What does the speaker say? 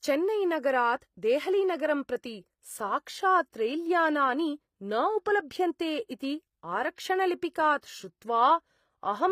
चेन्नैनगरात् देहलीनगरं प्रति साक्षात् रैल्यानानि न उपलभ्यन्ते इति आरक्षणलिपिकात् श्रुत्वा अहं